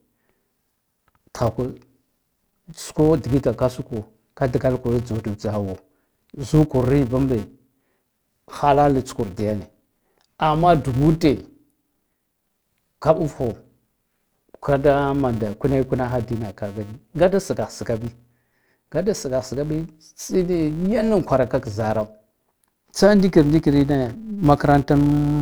thako suko digiten kasu ko kadgalakur da jawda jawo zukur ribanbe halali tskur dayane amma dugude ka ɓfho kanda manda kuna hakunaha dine nga da sgah sga bi nga da sgah sga bi sai de yan kwara kak zara tsa ndikin ndikirine makaranta